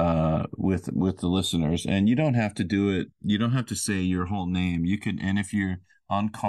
uh with with the listeners and you don't have to do it you don't have to say your whole name you can and if you're